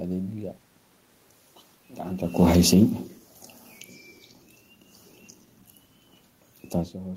adeegga gacanta ku haysay, taasoo hoos